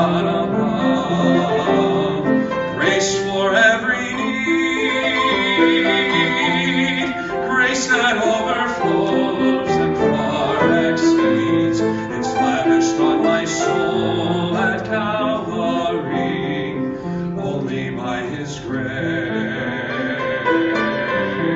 by His grace,